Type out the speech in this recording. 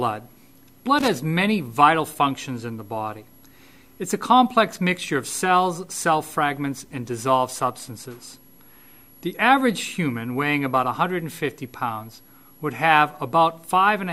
blood. Blood has many vital functions in the body. It's a complex mixture of cells, cell fragments, and dissolved substances. The average human weighing about 150 pounds would have about five and a